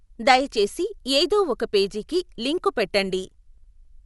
దయచేసి ఏదో ఒక పేజీకి లింకు పెట్టండి.